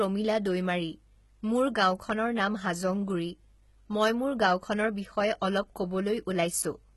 প্ৰমীলা দৈমাৰী, মোৰ গাঁওখনৰ নাম হাজংগুড়ি, মই মোৰ গাওঁখনৰ বিষয়ে অলপ ক'বলৈ ওলাইছোঁ।